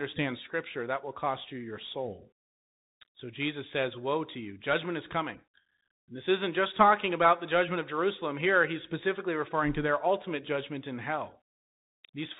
understand scripture, that will cost you your soul. So Jesus says, Woe to you. Judgment is coming. And this isn't just talking about the judgment of Jerusalem. Here, he's specifically referring to their ultimate judgment in hell. These